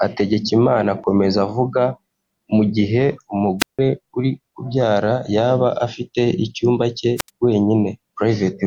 Hategekimana akomeza avuga mu gihe umugore uri kubyara yaba afite icyumba cye wenyine (Private